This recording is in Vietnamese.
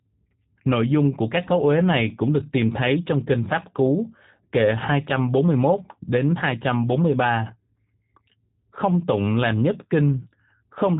Nội dung của các cấu uế này cũng được tìm thấy trong kinh Pháp Cú, kệ 241 đến 243. Không tụng làm nhấp kinh, không